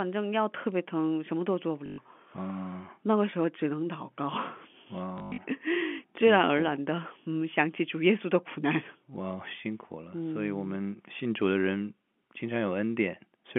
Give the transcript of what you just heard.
反正腰特别疼，什么都做不啊，那个时候只能祷告。哇，自然而然的，嗯，想起主耶稣的苦难。哇，辛苦了。所以我们信主的人经常有恩典，虽